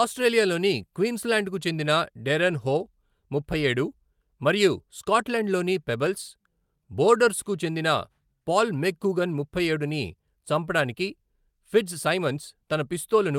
ఆస్ట్రేలియాలోని క్వీన్స్లాండ్కు చెందిన డెరెన్ హో, ముప్పై ఏడు, మరియు స్కాట్లాండ్లోని పెబెల్స్, బోర్డర్స్కు చెందిన పాల్ మెక్గూగన్, ముప్ఫైఏడు, ని చంపడానికి ఫిట్జ్సైమన్స్ తన పిస్తోలును